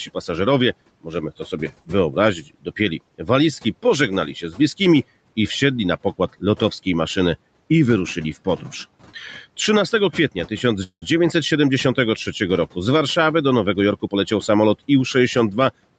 pasażerowie, możemy to sobie wyobrazić, dopieli walizki, pożegnali się z bliskimi i wsiedli na pokład lotowskiej maszyny i wyruszyli w podróż. 13 kwietnia 1973 roku z Warszawy do Nowego Jorku poleciał samolot IU-62